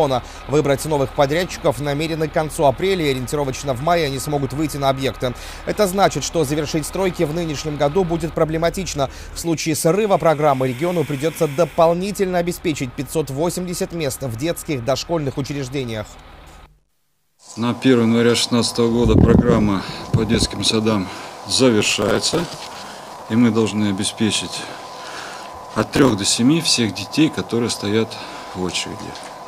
Выбрать новых подрядчиков намерены к концу апреля и ориентировочно в мае они смогут выйти на объекты. Это значит, что завершить стройки в нынешнем году будет проблематично. В случае срыва программы региону придется дополнительно обеспечить 500 580 мест в детских дошкольных учреждениях. На 1 января 2016 года программа по детским садам завершается. И мы должны обеспечить от 3 до 7 всех детей, которые стоят в очереди